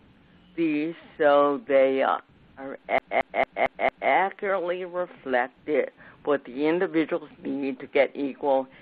these so they are accurately reflected what the individuals need to get equal